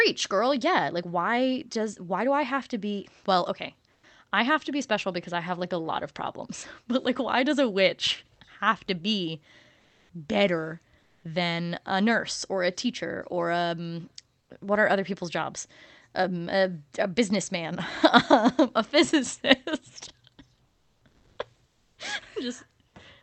Preach, girl. Yeah. Like, why does, why do I have to be, well, okay, I have to be special because I have like a lot of problems. But like, why does a witch have to be better than a nurse or a teacher or um, what are other people's jobs? Um, a, a businessman, a physicist. just